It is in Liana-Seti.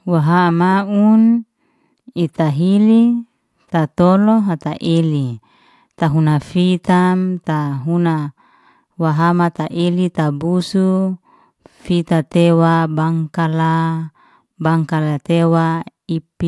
Waha maun ita hili ta tolu hata hili, ta funa fitam ta huna wahama ta ilita ta bousuf fita tewa bangkala, bangkala tewa